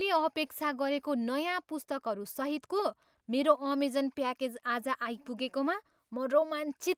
अपेक्षा गरेको नयाँ पुस्तकहरू सहितको मेरो अमेजन प्याकेज आज आइपुगेकोमा म रोमाञ्चित